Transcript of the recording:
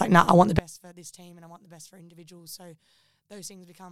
like, no, nah, I want the best for this team and I want the best for individuals. So those things become